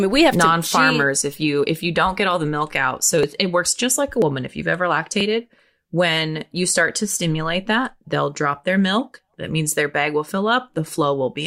mean, we have non-farmers. if you if you don't get all the milk out, so it, it works just like a woman. If you've ever lactated, when you start to stimulate that, they'll drop their milk. That means their bag will fill up, the flow will be